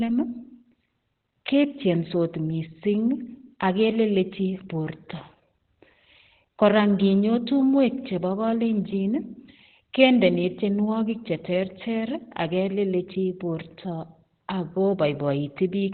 ketyensot mising ako kelelechi Porto kora nginyo tumwek chebo kalenjin kendeni tienwokik cheterter akelelechi Porto akopoipoitu piko